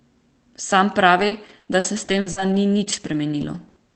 Sam pravi, da se s tem zanj ni nič spremenilo.